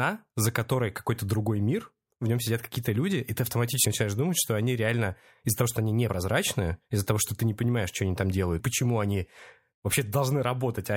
за которой какой-то другой мир, в нем сидят какие-то люди, и ты автоматически начинаешь думать, что они реально из-за того, что они непрозрачные, из-за того, что ты не понимаешь, что они там делают, почему они вообще должны работать, а